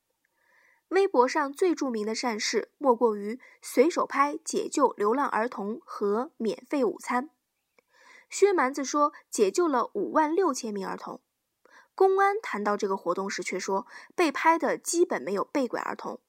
微博上最著名的善事，莫过于随手拍解救流浪儿童和免费午餐。薛蛮子说解救了五万六千名儿童，公安谈到这个活动时却说被拍的基本没有被拐儿童。